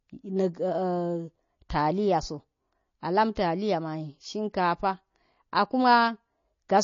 taliya so alam taliya man shikafa a kulma man shikafa. a kul ma gas